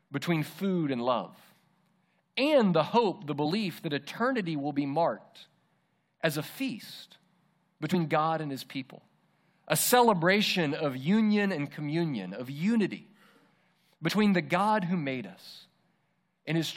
between food and love, and the hope, the belief that eternity will be marked as a feast between God and his people, a celebration of union and communion, of unity between the God who made us and his